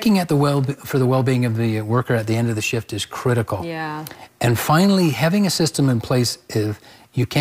at the well for the well-being of the worker at the end of the shift is critical. Yeah. And finally, having a system in place if you